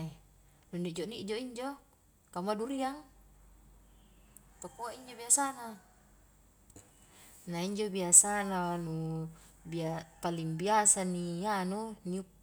nu nijjo-nijjo injo kamua duriang, pakua injo biasana na, na injo biasa na nu bia paling biasani anu ni